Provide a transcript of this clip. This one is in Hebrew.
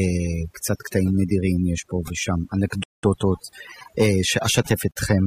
קצת קטעים נדירים יש פה ושם, אנקדוטות שאשתף אתכם,